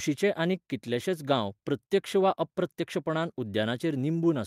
कुशीचे आनीक कितलेशेच गांव प्रत्यक्ष वा अप्रत्यक्षपणान उद्यानाचेर निंबून आसात.